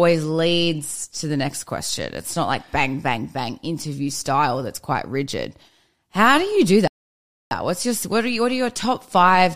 always leads to the next question. It's not like bang, bang, bang interview style that's quite rigid. How do you do that? What's your what are you, what are your top five